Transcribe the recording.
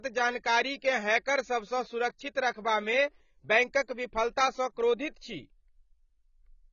जानकारीकेँ हैकरसभसँ सुरक्षित रखबामे बैंकक विफलतासँ क्रोधित छी।